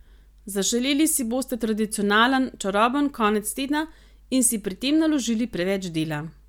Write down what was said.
Zaželeli si boste tradicionalen, čaroben konec tedna in si pri tem naložili preveč dela.